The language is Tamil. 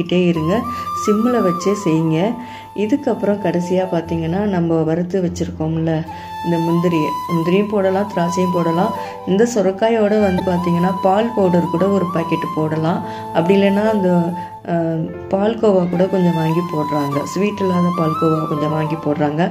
இருங்க சிம்மில் வச்சே செய்யுங்க இதுக்கப்புறம் கடைசியாக பார்த்திங்கன்னா நம்ம வறுத்து வச்சுருக்கோம்ல இந்த முந்திரியை முந்திரியும் போடலாம் திராட்சையும் போடலாம் இந்த சுரக்காயோடு வந்து பார்த்திங்கன்னா பால் பவுடர் கூட ஒரு பாக்கெட்டு போடலாம் அப்படி இல்லைன்னா அந்த பால்கோவா கூட கொஞ்சம் வாங்கி போடுறாங்க ஸ்வீட் இல்லாத பால்கோவா கொஞ்சம் வாங்கி போடுறாங்க